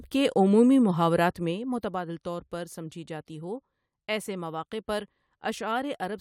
کے عمومی محاورات میں متبادر طورپر سمجھی جاتی ہو ایسے مواقع پر اشعا ر عرب